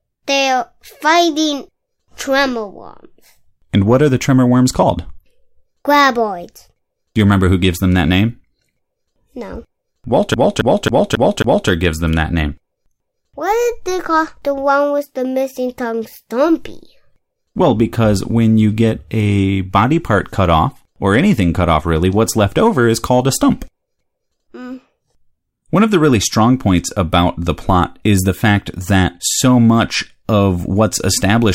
they're fighting tremor worms. And what are the tremor worms called? Graboids. Do you remember who gives them that name? No. Walter gives them that name. Why did they call the one with the missing tongue Stumpy? Well, because when you get a body part cut off, or anything cut off really, what's left over is called a stump. Mm. One of the really strong points about the plot is the fact that so much of what's established